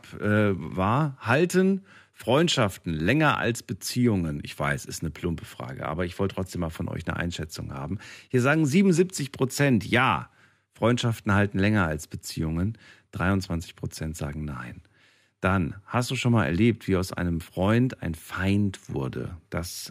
äh, war, halten Freundschaften länger als Beziehungen? Ich weiß, ist eine plumpe Frage, aber ich wollte trotzdem mal von euch eine Einschätzung haben. Hier sagen 77 Prozent ja, Freundschaften halten länger als Beziehungen. 23 Prozent sagen nein. Dann, hast du schon mal erlebt, wie aus einem Freund ein Feind wurde? Das